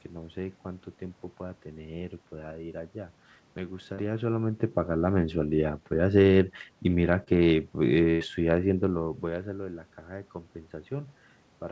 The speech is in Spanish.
no sé cuánto tiempo pueda tener o pueda ir allá. Me gustaría solamente pagar la mensualidad. Voy a hacer, y mira que eh, estoy haciéndolo, voy a hacerlo en la caja de compensación para